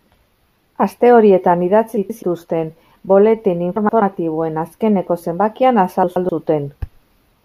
Aste horietan idatzi zituzten buletin informatiboen azkeneko zenbakian azaldu zuten.